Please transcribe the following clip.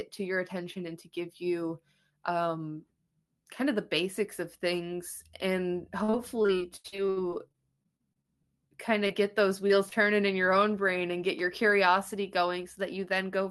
to your attention and to give you um, kind of the basics of things and hopefully to kind of get those wheels turning in your own brain and get your curiosity going so that you then go